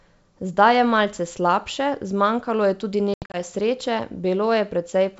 Zdaj je malce slabše, zmanjkalo je tudi nekaj sreče, bilo je precej